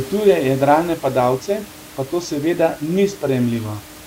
tuje jadralne padalce pa to seveda ni sprejemljivo.